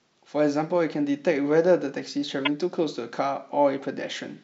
for example it can detect whether the taxi is travelling too close to a car or a pedestrian